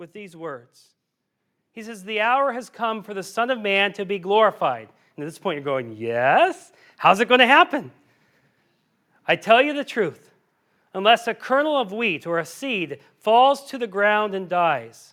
with these words. He says, The hour has come for the Son of Man to be glorified. And at this point, you're going, Yes? How's it going to happen? I tell you the truth. Unless a kernel of wheat or a seed falls to the ground and dies,